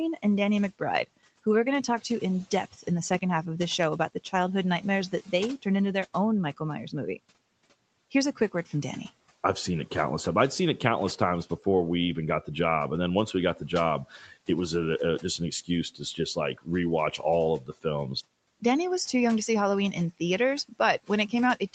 and Danny McBride, who we're going to talk to in depth in the second half of this show about the childhood nightmares that they turned into their own Michael Myers movie. Here's a quick word from Danny. I've seen it countless times. I'd seen it countless times before we even got the job, and then once we got the job, it was a, a, just an excuse to just like rewatch all of the films. Danny was too young to see Halloween in theaters, but when it came out, it did